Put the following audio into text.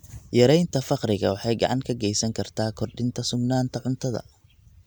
Yaraynta faqriga waxay gacan ka geysan kartaa kordhinta sugnaanta cuntada.